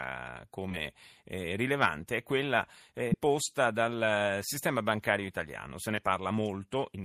come eh, rilevante è quella eh, posta dal eh, sistema bancario italiano. Se ne parla molto in